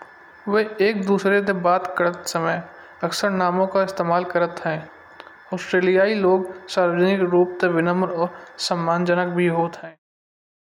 वेइ एक दूसरे से बात करत समय अक्सर नामों का इस्तमाल करत है। ऑस्ट्रेलिययी ही लोग सार्वजनिक रूप ते विनम्र और सम्मानजनक भी होते हईं।